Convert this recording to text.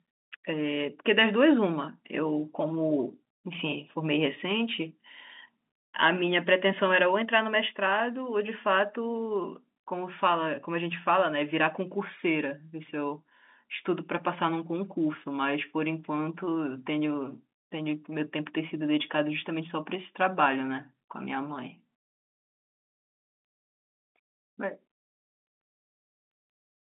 É, porque das duas, uma. Eu, como, enfim, formei recente. A minha pretensão era ou entrar no mestrado, ou de fato, como fala, como a gente fala, né, virar concurseira, ver se eu estudo para passar num concurso, mas por enquanto eu tenho, tenho, meu tempo tem sido dedicado justamente só para esse trabalho, né, com a minha mãe. Mas